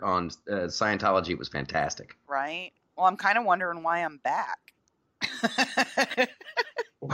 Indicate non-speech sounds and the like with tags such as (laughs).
on uh, Scientology; it was fantastic. Right. Well, I'm kind of wondering why I'm back. (laughs) (laughs)